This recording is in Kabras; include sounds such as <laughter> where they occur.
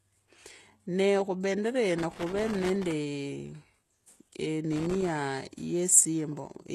nee khubendera yene khuvere nendee <hesitation> nini ye simba